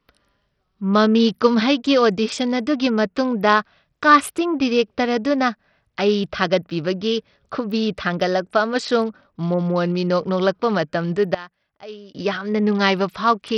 ꯃꯃꯤ ꯀꯨꯝꯍꯩꯒꯤ ꯑꯣꯗꯤꯁꯟ ꯑꯗꯨꯒꯤ ꯃꯇꯨꯡꯗ ꯀꯥꯁꯇꯤꯡ ꯗꯤꯔꯦꯛꯇꯔ ꯑꯗꯨꯅ ꯑꯩ ꯊꯥꯒꯠꯄꯤꯕꯒꯤ ꯈꯨꯕꯤ ꯊꯥꯡꯒꯠꯂꯛꯄ ꯑꯃꯁꯨꯡ ꯃꯣꯃꯣꯟ ꯃꯤꯅꯣꯛ ꯅꯣꯛꯂꯛꯄ ꯃꯇꯝꯗꯨꯗ ꯑꯩ ꯌꯥꯝꯅ ꯅꯨꯡꯉꯥꯏꯕ ꯐꯥꯎꯈꯤ